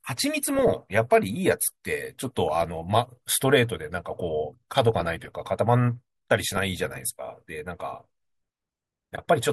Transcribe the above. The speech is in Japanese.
蜂蜜も、やっぱりいいやつって、ちょっとあの、ま、ストレートでなんかこう、角がないというか固まったりしないじゃないですか。で、なんか、やっぱりちょ